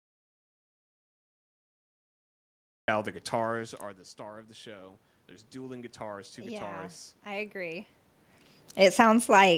tell the guitars are the star of the show. There's dueling guitars, two guitars. Yeah, I agree. It sounds like